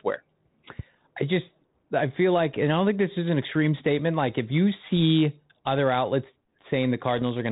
elsewhere. I just I feel like, and I don't think this is an extreme statement. Like if you see other outlets saying the Cardinals are going